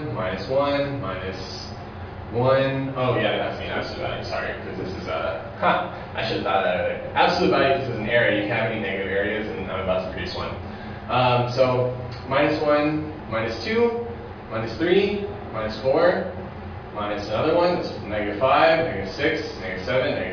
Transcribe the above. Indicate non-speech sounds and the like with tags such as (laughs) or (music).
minus 1, minus 1. Oh, yeah, that's the absolute value. Sorry, because this is a. (laughs) huh, I should have thought that earlier. Absolute value, this is an area. You can have any negative areas, and I'm about to produce one. Um, so minus 1, minus 2, minus 3, minus 4, minus another one. That's negative 5, negative 6, negative 7, negative